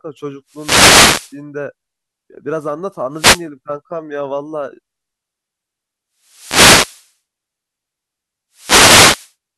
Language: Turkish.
Çocukluğunda, gençliğinde. Biraz anlat, anla dinleyelim kankam ya. Vallahi